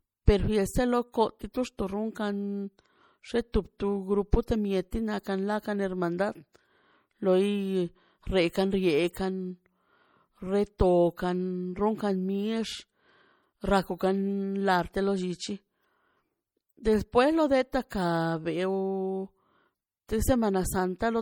per fiesta lo ko to ronkan xeto to grupo te miete ka nakan te rmandad loi reekan riekan retokan ronkan nix rakokan ḻartelo llichichi despues de lo ka bew tsemana santa lo